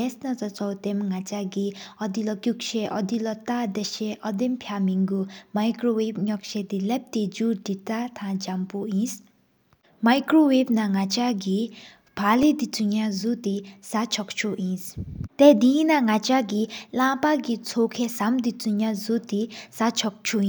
གསགས་ན་ཆོག་ཏེམ་འོ་དེ་ལོ་ཀུག་ས་འོ་དེ་ལོ། ཐག་དེ་ས་འོ་དེམ་ཕ་ཡ་མདོངས། མིཀྵོརིབ་ནོགས་དི་ལབ་ཏི་ཟུ་དེ་ཏ། ཐང་ལབ་ཏེ་གཟང་པོ། མིཀྵོརིབ་ན་ནགཆ་གི་དེ་ན་ཕ་ལདི་ཆུ། ཡ་ཀྱི་འདེ་གས་ཆུ་ཡིན་ཐའ་དི་ན་ནགཆ་གྱི། གླང་པ་ལས་འོ་ཏེ་ས་ཀེན་སམ་ན། ས་ཆོག་ཆོ་ཨིནས།